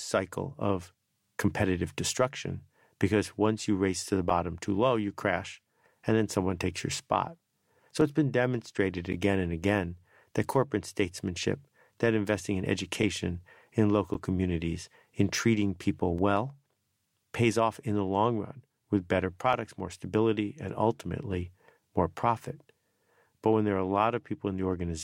cycle of competitive destruction because once you race to the bottom too low, you crash and then someone takes your spot. So it's been demonstrated again and again that corporate statesmanship, that investing in education, in local communities, in treating people well, pays off in the long run with better products, more stability, and ultimately more profit. But when there are a lot of people in the